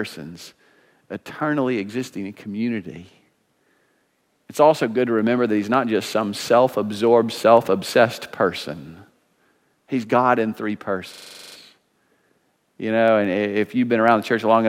persons, eternally existing in community it's also good to remember that he's not just some self absorbed, self obsessed person. He's God in three persons. You know, and if you've been around the church long